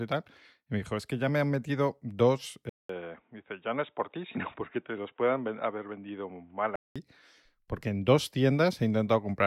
y tal, y me dijo, es que ya me han metido dos, eh", dice, ya no es por ti, sino porque te los puedan haber vendido mal a ti, porque en dos tiendas he intentado comprar